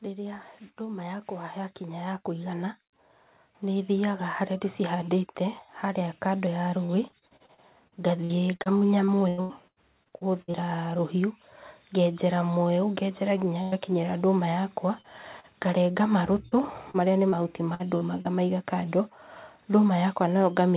Rĩrĩa ndũma yakwa yakinya yakũigana, nĩthiaga harĩa ndĩcihandĩte, harĩa kando ya rũũĩ, ngathiĩ ngamunya mweũ kũhũthĩra rũhiũ, ngenjera mweũ ngenjera nginya ngakinyĩra ndũma yakwa, ngarenga marũtũ, marĩa nĩ mahuti ma ndũma ngamaiga kando, ndũma yakwa nayo